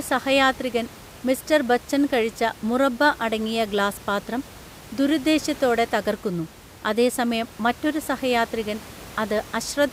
സഹയാത്രികൻ mister Bachchan കഴിച്ച മുറബ്ബ അടങ്ങിയ ഗ്ലാസ് പാത്രം ദുരുദ്ദേശ്യത്തോടെ തകർക്കുന്നു, അതേസമയം മറ്റൊരു സഹയാത്രികൻ അത് അശ്രദ്ധമായി